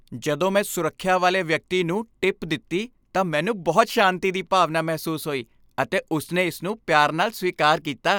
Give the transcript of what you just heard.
ਜਦੋਂ ਮੈਂ ਸੁਰੱਖਿਆ ਵਾਲੇ ਵਿਅਕਤੀ ਨੂੰ ਟਿਪ ਦਿੱਤੀ ਤਾਂ ਮੈਨੂੰ ਬਹੁਤ ਸ਼ਾਂਤੀ ਦੀ ਭਾਵਨਾ ਮਹਿਸੂਸ ਹੋਈ, ਅਤੇ ਉਸਨੇ ਇਸ ਨੂੰ ਪਿਆਰ ਨਾਲ ਸਵੀਕਾਰ ਕੀਤਾ।